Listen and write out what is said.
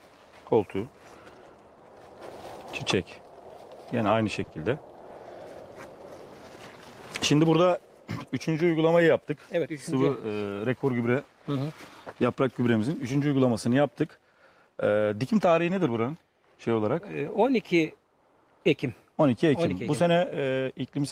koltuğu. Çiçek. Yani aynı şekilde. Şimdi burada üçüncü uygulamayı yaptık. Evet üçüncü. Sıvı e, rekor gübre, hı hı. yaprak gübremizin üçüncü uygulamasını yaptık. E, dikim tarihi nedir buranın şey olarak? 12 e, Ekim. 12 Ekim. 12 Ekim. Bu sene e, iklimsel